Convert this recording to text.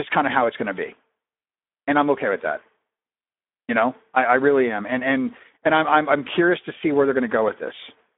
just kind of how it's going to be, and I'm okay with that. You know, I, I really am, and and and I'm I'm I'm curious to see where they're going to go with this,